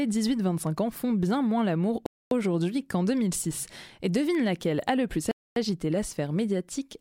18-25 ans font bien moins l'amour aujourd'hui qu'en 2006. Et devine laquelle a le plus agité la sphère médiatique,